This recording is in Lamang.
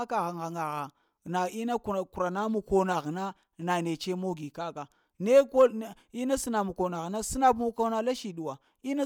kahaŋ haŋaha, na ina kur kura na makonaha na na nece mogi kaka, ne kəl na ina sna makənah na sna makəna la siɗu wa, mna